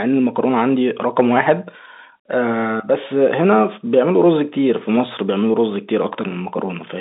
ان المكرونه عندي رقم واحد آه بس هنا بيعملوا رز كتير في مصر بيعملوا رز كتير اكتر من المكرونه